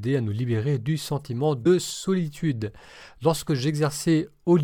aider à nous libérer du sentiment de solitude. Lorsque j'exerçais au